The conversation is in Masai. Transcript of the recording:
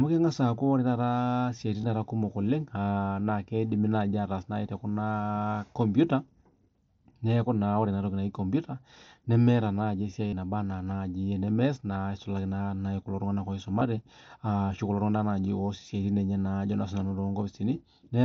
keng'as aku ore esiatin kumok taata oleng naa kidimi naaji ataas tekompita neeku ore ena toki naaji kompita nemeeta naaji esiai nabaa ena enimias nisulaki naaji naa kulo tung'ana oisumare ashu kulo tung'ana oas esiatin enye too nkopisini